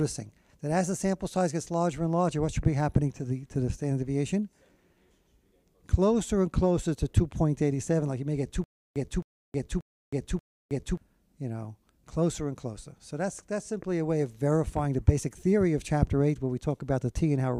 noticing? that as the sample size gets larger and larger, what should be happening to the, to the standard deviation? Closer and closer to 2.87, like you may get you know, closer and closer. So that's, that's simply a way of verifying the basic theory of chapter 8 where we talk about the t and how it